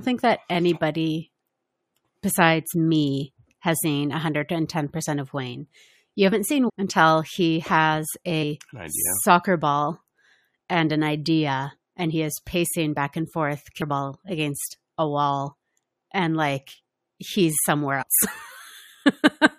think that anybody besides me has seen 110% of Wayne. You haven't seen until he has a soccer ball and an idea and he is pacing back and forth ball against a wall and like he's somewhere else.